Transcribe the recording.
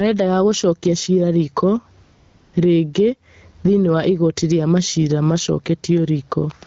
Marendaga gũcokia ciira riiko rĩngĩ thĩinĩ wa Igooti rĩa maciira macoketio riiko